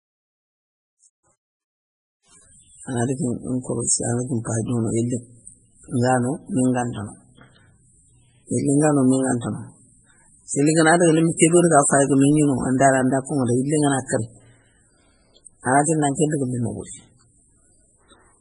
nŋwoutou ana dagui nkorossi donoŋano ana dagui nkorossi ana dagui mpayi dono yéli ngano min nganta no, yélin ngano min ngangta no. Séli ngana daga lémé kébégadaga fayi agami gni nonŋa, andari anda konŋa da yilé ngana kéré, ana ti nda anké ndaga mina wouri,